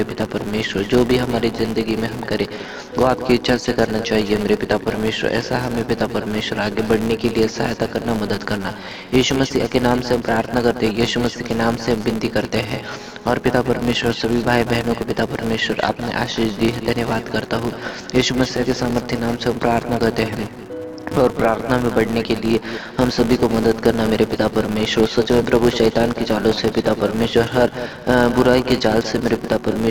पिता परमेश्वर जो भी हमारी ज़िंदगी में हम करें वो आपकी इच्छा से करना चाहिए मेरे पिता परमेश्वर ऐसा हमें पिता परमेश्वर आगे बढ़ने के लिए सहायता करना मदद करना यीशु मसीह के नाम से हम प्रार्थना करते हैं यीशु मसीह के नाम से विनती करते हैं और पिता परमेश्वर सभी भाई बहनों को पिता परमेश्वर आपने आशीष दी है धन्यवाद करता हूँ यीशु मसीह के सामर्थ्य नाम से हम प्रार्थना करते हैं और प्रार्थना में बढ़ने के लिए हम सभी को मदद करना मेरे पिता परमेश्वर सच में प्रभु शैतान की जालों से पिता परमेश्वर हर बुराई के जाल से मेरे पिता परमेश्वर